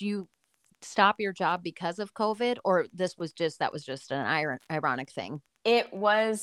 you stop your job because of COVID or this was just that was just an iron, ironic thing? It was